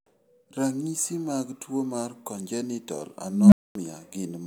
Ranyisi mag tuwo mar congenital anosmia gin